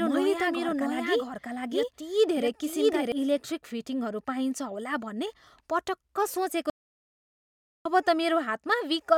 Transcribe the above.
मैले त मेरो नयाँ घरका लागि यति धेरै किसिमका इलेक्ट्रिक फिटिङहरू पाइन्छ होला भन्ने पटक्क सोचेको अब त मेरो हातमा